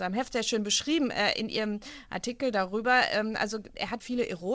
Heft sehr schön beschrieben, äh, in ihrem Artikel darüber. Ähm, also er hat viele